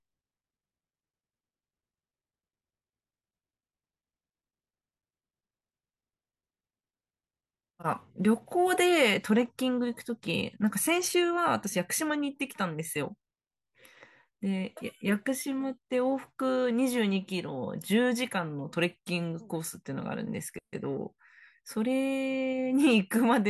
あ、旅行でトレッキング行くとき、なんか先週は私屋久島に行ってきたんですよ。で、や屋久島って往復22キロ10時間のトレッキングコースっていうのがあるんですけど、それに行くまで